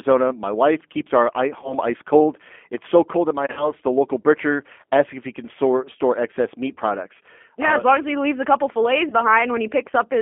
Arizona. My wife keeps our home ice cold. It's so cold at my house, the local butcher asks if he can store, store excess meat products. Yeah, uh, as long as he leaves a couple fillets behind when he picks up